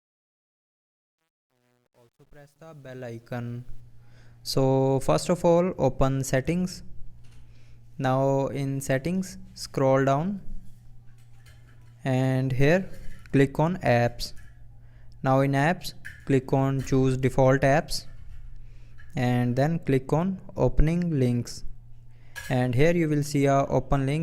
to subscribe the channel and also press the bell icon. So first of all open settings. Now in settings scroll down and here click on apps now in apps click on choose default apps and then click on opening links and here you will see a open links